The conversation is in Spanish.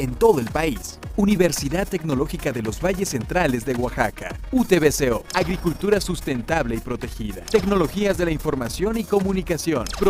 en todo el país. Universidad Tecnológica de los Valles Centrales de Oaxaca, UTBCO, Agricultura Sustentable y Protegida, Tecnologías de la Información y Comunicación,